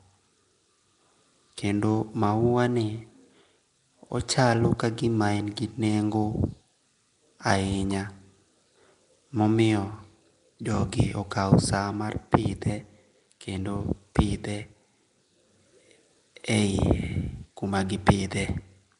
kendo mauani ochalo ka gima en gi nengo' ahinya momiyo jogie okawo saa mar pithe kendo pithe eyie kuma gipithie .